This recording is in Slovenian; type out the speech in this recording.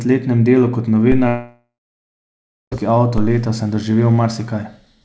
tridesetletnem delu kot novinar, evropski avto leta, sem doživel marsikaj.